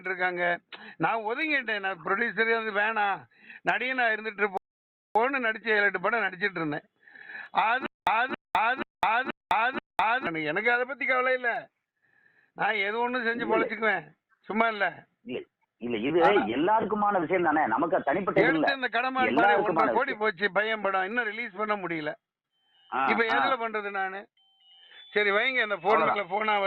இருக்காங்க நான் ஒதுங்கிட்டேன் நான் ப்ரொடியூசரே வந்து வேணாம் நடிகனா இருந்துட்டு போன்னு நடிச்சு ஏழு எட்டு படம் நடிச்சிட்டு இருந்தேன் அது பண்றானுங்க எனக்கு அதை பத்தி கவலை இல்ல நான் எது ஒண்ணும் செஞ்சு பொழைச்சுக்குவேன் சும்மா இல்ல இல்ல இது எல்லாருக்குமான விஷயம் தானே நமக்கு தனிப்பட்ட இல்ல இந்த கடமை ஒன்றரை கோடி போச்சு பையன் படம் இன்னும் ரிலீஸ் பண்ண முடியல இப்ப எதுல பண்றது நானு சரி வைங்க இந்த போன்ல போனா